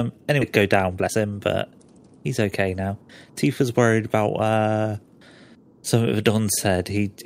anyway, did go down, bless him, but he's okay now. Tifa's worried about uh, something that Don said. He